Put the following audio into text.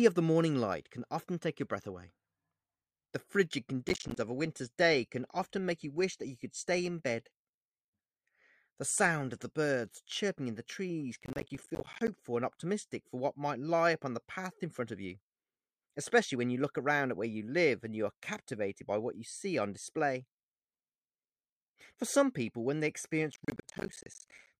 of the morning light can often take your breath away. The frigid conditions of a winter's day can often make you wish that you could stay in bed. The sound of the birds chirping in the trees can make you feel hopeful and optimistic for what might lie upon the path in front of you, especially when you look around at where you live and you are captivated by what you see on display. For some people, when they experience rubatosis,